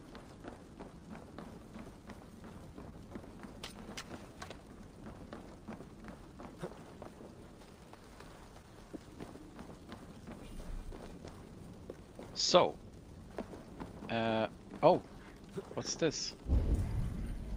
So, uh, oh, what's this?